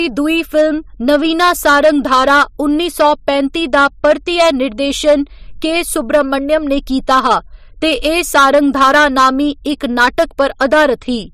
दूई फिल्म नवीना सारंगधारा उन्नी सौ पैंत्ती दा परतियै निर्देशन के. सुब्रमण्यम ने कीता हा ते एह्‌‌ सारंगधारा नामी इक नाटक पर अधारत ही।